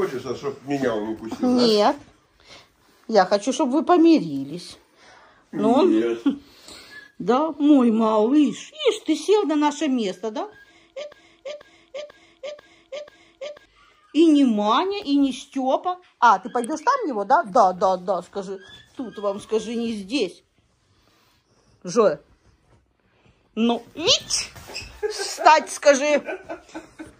хочется, чтобы меня он упустил? Нет. Да? Я хочу, чтобы вы помирились. Но ну, Нет. Он... Да, мой малыш. Ишь, ты сел на наше место, да? Это, И не Маня, и не Степа. А, ты пойдешь там его, да? Да, да, да, скажи. Тут вам скажи, не здесь. Жоя. Ну, ить! Встать, скажи.